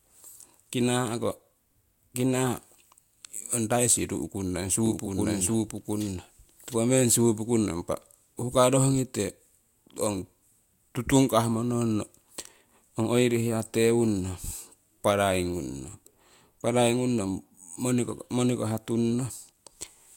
kinaahko' kinaah ong raisi ru'kunnong supukunnong topo meng supukunno impa hukaroh ngite ong tutung'kah mononno ong oiri hiyatewunno paraigungnnong pariigungno moniko haatunno